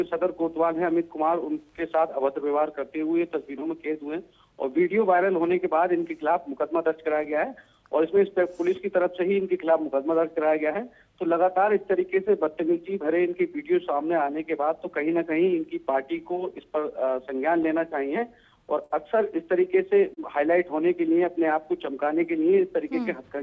सदर कोतवाल है अमित कुमार उनके साथ अभद्र व्यवहार करते हुए तस्वीरों में कैद हुए और वीडियो वायरल होने के बाद इनके खिलाफ मुकदमा दर्ज कराया गया है और इसमें इस पुलिस की तरफ से ही इनके खिलाफ मुकदमा दर्ज कराया गया है तो लगातार इस तरीके से बदतमीजी भरे इनकी वीडियो सामने आने के बाद तो कहीं ना कहीं इनकी पार्टी को इस पर संज्ञान लेना चाहिए और अक्सर इस तरीके से हाईलाइट होने के लिए अपने आप को चमकाने के लिए इस तरीके के हम्म। हथकंडे